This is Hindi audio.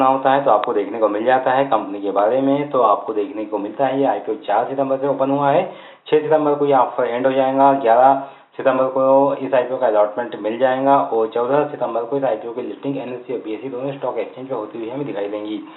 होता है तो आपको देखने को मिल जाता है कंपनी के बारे में तो आपको देखने को मिलता है ये आई पी चार सितंबर से ओपन हुआ है छः सितंबर को ये ऑफर एंड हो जाएगा ग्यारह सितंबर को इस आई का अलॉटमेंट मिल जाएगा और चौदह सितंबर को इस आई की लिस्टिंग एन और बी दोनों स्टॉक एक्सचेंज पर होती हुई हमें दिखाई देंगी